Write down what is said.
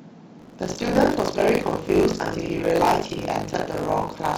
the student was very confused until he realised he entered the wrong